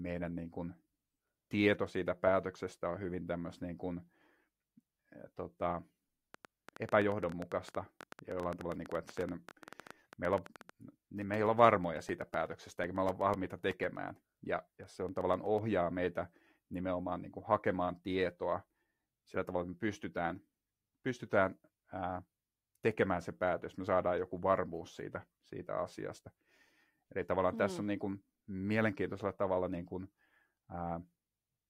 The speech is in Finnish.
meidän niin kuin, tieto siitä päätöksestä on hyvin tämmöistä niin kuin, ää, tota, epäjohdonmukaista ja jollain tavalla, niin kuin, että sen, meillä on niin me ei olla varmoja siitä päätöksestä, eikä me olla valmiita tekemään. Ja, ja se on tavallaan ohjaa meitä nimenomaan niin kuin hakemaan tietoa sillä tavalla, että me pystytään, pystytään ää, tekemään se päätös, me saadaan joku varmuus siitä, siitä asiasta. Eli tavallaan mm. tässä on mm. niin kuin mielenkiintoisella tavalla niin kuin, ää,